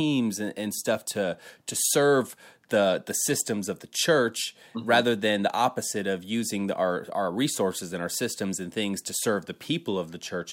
teams and, and stuff to to serve the the systems of the church mm-hmm. rather than the opposite of using the, our our resources and our systems and things to serve the people of the church